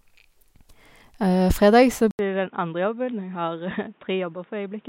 Fredag så blir det den andre jobben, jeg har tre jobber for øyeblikket.